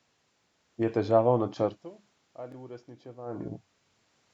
Je težava v načrtu ali v uresničevanju?